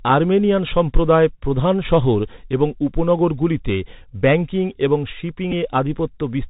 Armenian সম্প্রদায় প্রধান শহর এবং উপনগরগুলিতে ব্যাঙ্কিং এবং শিপিংয়ে আধিপত্য